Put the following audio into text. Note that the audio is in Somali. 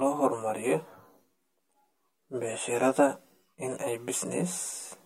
loo hormariyo becsharada in ay business